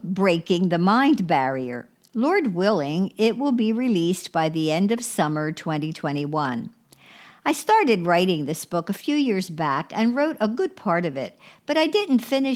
Breaking the Mind Barrier. Lord willing, it will be released by the end of summer 2021. I started writing this book a few years back and wrote a good part of it, but I didn't finish